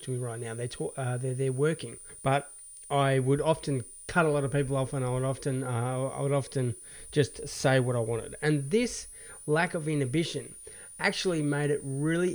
to me right now. They talk. Uh, they're they're working, but I would often cut a lot of people off, and I would often, uh, I would often just say what I wanted. And this lack of inhibition actually made it really